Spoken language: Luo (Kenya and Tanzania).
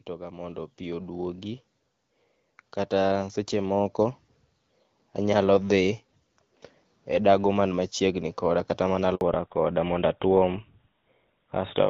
mondo pii oduogi kata seche moko anyalo dhi e dago man machiegni koda kata mana aluora koda mondo atuom asto